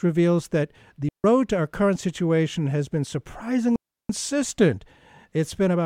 reveals that the road to our current situation has been surprisingly consistent. It's been about